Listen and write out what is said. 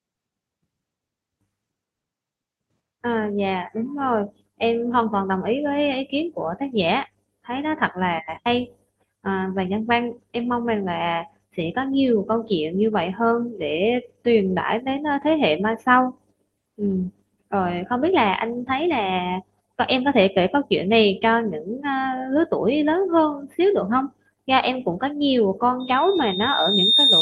à, dạ đúng rồi em hoàn toàn đồng ý với ý kiến của tác giả thấy nó thật là hay à, và nhân văn em mong rằng là sẽ có nhiều câu chuyện như vậy hơn để truyền tải đến à, thế hệ mai sau ừ. rồi không biết là anh thấy là còn em có thể kể câu chuyện này cho những à, lứa tuổi lớn hơn xíu được không? Dạ em cũng có nhiều con cháu mà nó ở những cái độ,